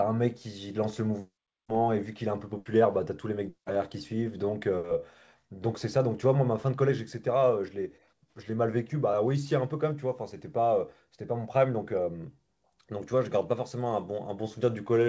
t'as un mec qui lance le mouvement et vu qu'il est un peu populaire, bah t'as tous les mecs derrière qui suivent, donc euh, donc c'est ça. Donc tu vois, moi ma fin de collège, etc. euh, je l'ai je l'ai mal vécu. Bah oui, si un peu quand même, tu vois. Enfin, c'était pas euh, c'était pas mon prime, donc. euh, donc, tu vois, je garde pas forcément un bon, un bon souvenir du collège